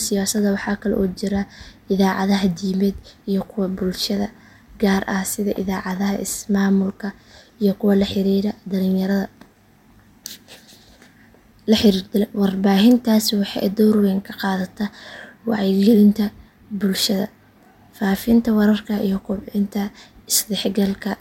siyaasadda. Waxaa kale oo jira idaacadaha diimeed iyo kuwa bulshada gaar ah sida idaacadaha ismaamulka iyo kuwa la xiriira dhalinyarada. Warbaahintaasi waxay door weyn ka qaadataa wacyigelinta bulshada, faafinta wararka iyo kobcinta isdhexgalka